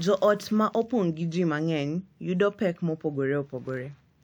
Jo ot ma opong’ gi ji mang’eny yudo pek mopogore opogore